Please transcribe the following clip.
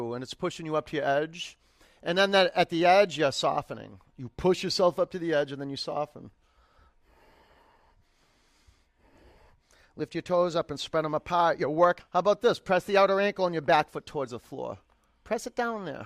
and it's pushing you up to your edge. And then that at the edge, you're softening. You push yourself up to the edge and then you soften. Lift your toes up and spread them apart. You're working How about this? Press the outer ankle on your back foot towards the floor. Press it down there.